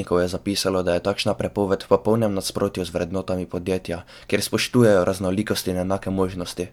javnih vrtcev in devetletk glavne financerke njihovih naložb.